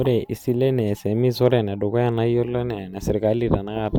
Ore isileni eSMEs, ore enedukuya nayiolo anaa enesirkali tenakata